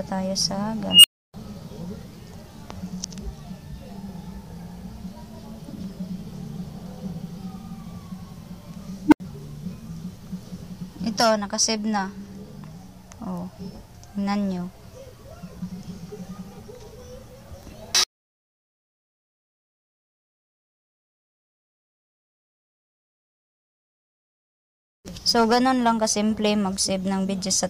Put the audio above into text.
tayo sa gallery. Ito, nakasave na. Oh, tingnan nyo. So, ganun lang kasimple mag-save ng video sa